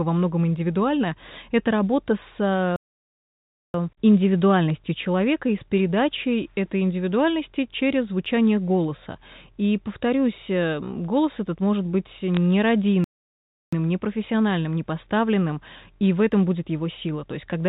во многом индивидуальная, это работа с э, индивидуальностью человека и с передачей этой индивидуальности через звучание голоса. И повторюсь, э, голос этот может быть не не радийным, профессиональным, не поставленным, и в этом будет его сила. То есть, когда